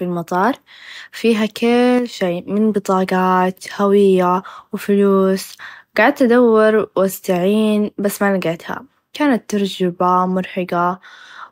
المطار فيها كييييل شئ من بطاقات هويه و فلوس قعدت أدور و أستعين بس ما لقيتها كانت تچربه مرهقه